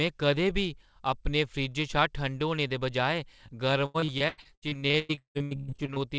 में कदें बी अपने फ्रिज्जै शा ठंडा होने दे बजाए गर्म होइयै चेन्नई दी गर्मी गी चनौती